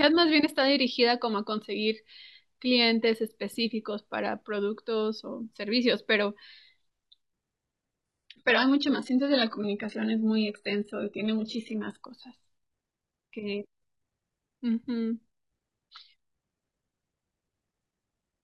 más bien está dirigida como a conseguir clientes específicos para productos o servicios, pero, pero hay mucho más. Ciencias de la comunicación es muy extenso y tiene muchísimas cosas que... Ujú.